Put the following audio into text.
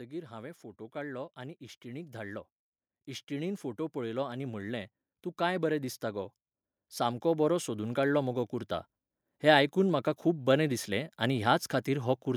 जातगीर हांवे फोटो काडलो आनी इश्टीणीक धाडलो. इश्टीणीन फोटो पळयलो आनी म्हणलें, तूं काय बरें दिसतो गो. सामको बरो सोदून काडलो मगो कुर्ता. हें आयकून म्हाका खूब बरें दिसलें आनी ह्याच खातीर हो